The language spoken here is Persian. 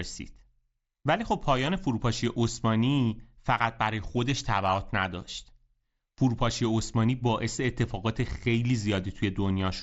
رسید ولی خب پایان فروپاشی عثمانی فقط برای خودش تبعات نداشت فروپاشی عثمانی باعث اتفاقات خیلی زیادی توی دنیا